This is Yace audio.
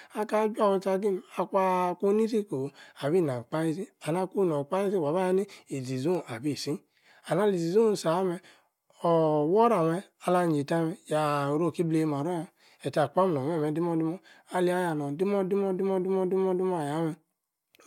aka-jwua-wutchi agim, akwaaah, akun-nisi kowu, abi-nam-kpa-isi and akun-nor-kpa-isi, waba-yanini-izi-zohn abi-si and ali-izi-zohn-sis ah-meh, ooorh, woror-ameh ala-nyeita-meh-yaah-orwuo-ki bleiyi marror yaah etah kpam, non-meh-meh dimor-dimor, oueyi-ayah-non dimor-dimor-dimor-dimor-dimor-dimor-dimor-ayah-meh,